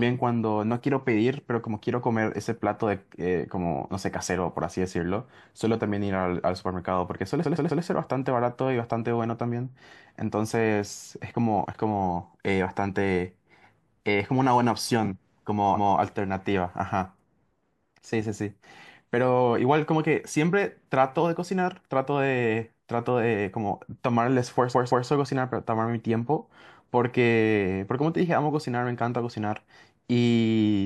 también cuando no quiero pedir, pero como quiero comer ese plato de, eh, como, no sé, casero, por así decirlo Suelo también ir al, al supermercado porque suele ser bastante barato y bastante bueno también. Entonces es como, es como eh, bastante, eh, es como una buena opción, como alternativa. Ajá. Sí, sí, sí. Pero igual como que siempre trato de cocinar, trato de, trato de como tomar el esfuerzo de cocinar, pero tomar mi tiempo. Porque, porque como te dije, amo cocinar, me encanta cocinar. Y